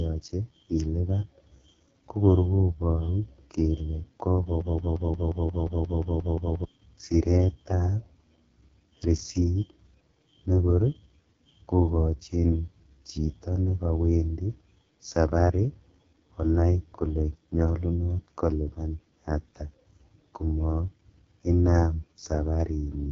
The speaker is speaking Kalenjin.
cheyoche iliban, kokor koboru kele kokowalak siretab risit nekor ii kokojin chito nekowendi sapari konai kole nyolunot koliban ata komainam saparinyin.